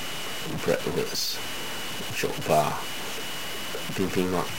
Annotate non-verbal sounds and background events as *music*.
Bratwurst Jokbal *noise* Bibimbap